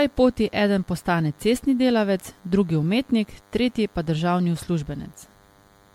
poti eden postane cestni delavec, drugi umetnik, tretji pa državni uslužbenec.